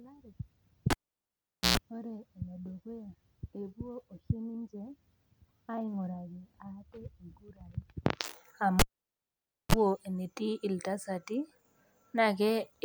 engelare ore nedukuya, epuo oshi ninche ainguraki ate nkurai amu peepuo enetii iltasati naa kepuo